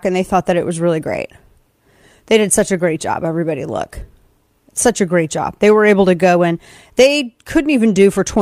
and they thought that it was really great. They did such a great job. Everybody, look. Such a great job. They were able to go in. They couldn't even do for